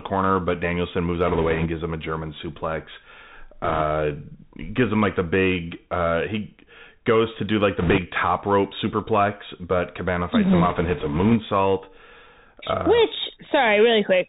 corner, but Danielson moves out of the way and gives him a German suplex. Uh, gives him like the big, uh, he goes to do like the big top rope superplex, but Cabana fights mm-hmm. him off and hits a moonsault. Uh, Which, sorry, really quick,